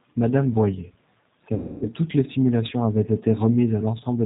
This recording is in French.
Madame Boyer, sachez toutes les simulations avaient été remises à l’ensemble